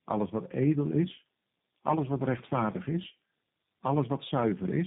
alles wat edel is, alles wat rechtvaardig is, alles wat zuiver